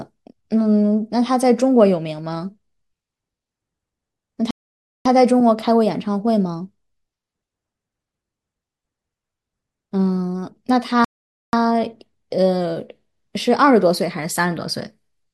嗯，那他在中国有名吗？那他在中国开过演唱会吗？嗯，那他呃是二十多岁还是三十多岁？